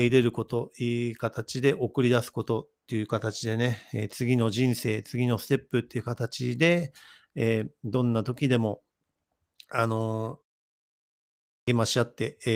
入れること、いい形で送り出すことていう形でね、えー、次の人生、次のステップっていう形で、えー、どんな時でも、あの励まし合って、え